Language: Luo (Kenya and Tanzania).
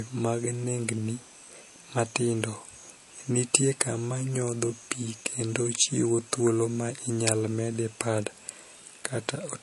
mag nengni matindo nitie kama nyodho pii kendo chiwo thuolo ma inyal mede 'pad' kata